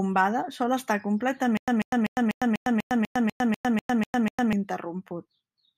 bombada sol estar completament ininterromput.